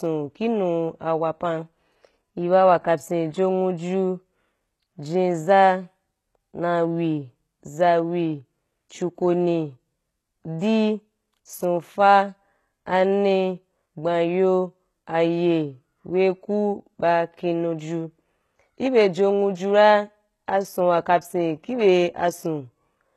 ki nu a wapan i ba wa ka pyii joneiju, jenza, natswi, zawi, chukone, di, sonfa, ane, gbayo, aye, weku ba keniju ki be jonwojua ason wa kapyei ki be aso